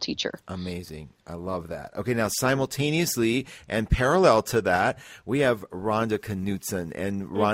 teacher. Amazing, I love that. Okay, now simultaneously and parallel to that, we have Ronda Knudsen, and mm-hmm. Ronda,